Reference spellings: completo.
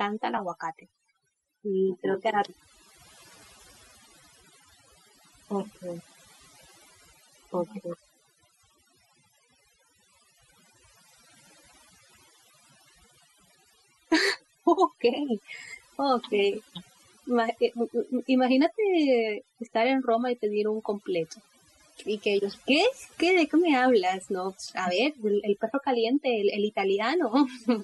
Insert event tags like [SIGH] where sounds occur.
encanta el aguacate. Y creo que era... Ok, ok. [LAUGHS] Ok, ok. Ma- eh, m- m- Imagínate estar en Roma y pedir un completo. Y que ellos, ¿qué? ¿Qué? ¿De qué me hablas? No, pues, a ver, el, el perro caliente, el, el italiano. [LAUGHS]